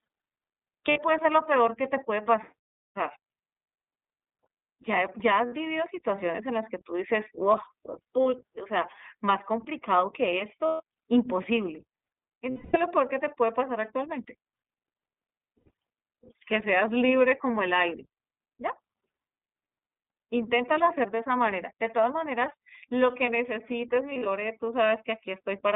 ¿Qué puede ser lo peor que te puede pasar? Ya, ya has vivido situaciones en las que tú dices, wow, o sea, más complicado que esto, imposible. Entonces, es lo peor que te puede pasar actualmente? Que seas libre como el aire, ¿ya? Inténtalo hacer de esa manera. De todas maneras, lo que necesites, mi Lore, tú sabes que aquí estoy para